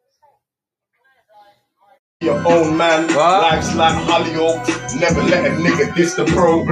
Your own man, what? life's like Hollyoaks. Never let a nigga diss the program.